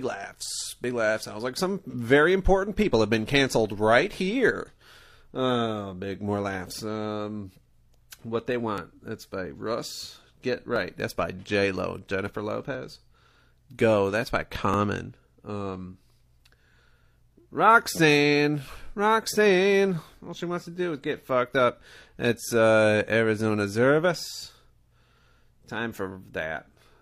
laughs, big laughs. I was like, some very important people have been canceled right here. Uh, big more laughs. Um, what they want. That's by Russ. Get right. That's by J Lo. Jennifer Lopez. Go. That's by Common. Um, Roxanne. Roxanne. All she wants to do is get fucked up. It's uh, Arizona Zervas. Time for that.